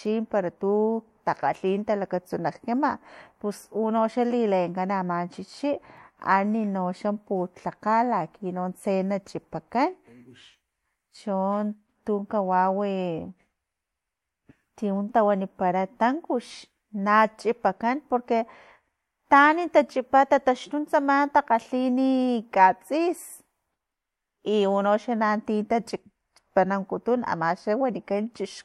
para tu takgalhin ta talakatsunajima pus uno xa li leencan aman chichi anino uxla putlakga lakin unon tse na chipakan chon tu kawawi ti un tawanipara tankux na tachipakan porque taan tachipa ta taxtu tsamalh takalhin katsis, y uno xa tanati tachipanankutun ama xa wanikan chixku.